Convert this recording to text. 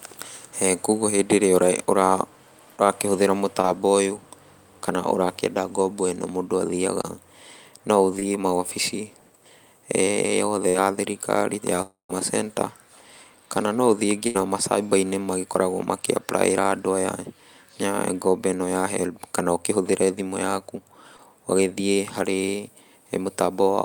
kũgwo hĩndĩ ĩrĩa e ũrakĩhũthĩra mũtambo ũyũ kana ũrakĩendia ngombo ĩno, mũndũ athiaga, no ũthiĩ maobici yothe ya thirikari ya Huduma Centre , kana nginya no ũthiĩ macyba-inĩ magĩkoragwo makĩapraĩra andũ aya ngombo ĩno ya HELB, kana ũkĩhũthĩre thimũ yaku, ũgĩthiĩ harĩ he mũtambo